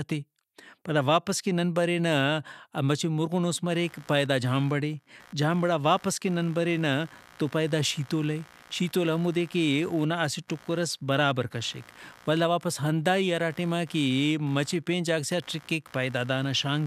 شت اے۔ پدا واپس کہ نن برینہ مچہ مُرغنوس مریک پائے دا جھامبڑے۔ جھامبڑا واپس کہ نن برینہ تو پائے تا شیتولہ اے۔ شیتولہ ہمودے کہ اونا اسہ ٹُکرئس برابر کشیک ولدا واپس ہنداہی ہرا ٹائماکہ مچہ پین جاگہ سے ٹرکیک پائے دا دانا شانک